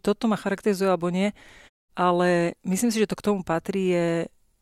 toto ma charakterizuje alebo nie ale myslím si, že to k tomu patrí je e,